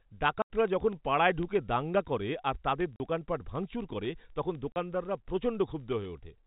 ডাকাতরা যখন পাড়ায় ঢুকে দাঙ্গা করে আর তাদের দোকানপাট ভাঙচুর করে তখন দোকানদাররা প্রচণ্ড ক্ষুব্ধ হয়ে ওঠে।